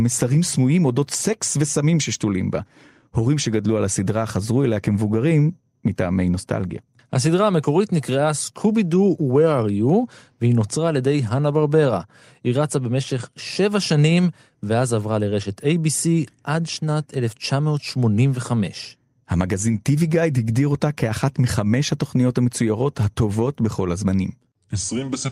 מסרים סמויים אודות סקס וסמים ששתולים בה. הורים שגדלו על הסדרה חזרו אליה כמבוגרים מטעמי נוסטלגיה. הסדרה המקורית נקראה סקובי דו Where are you והיא נוצרה על ידי הנה ברברה. היא רצה במשך שבע שנים ואז עברה לרשת ABC עד שנת 1985. המגזין TV Guide הגדיר אותה כאחת מחמש התוכניות המצוירות הטובות בכל הזמנים. 20